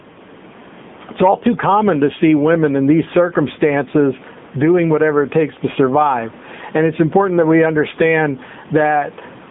It's all too common to see women in these circumstances doing whatever it takes to survive. And it's important that we understand that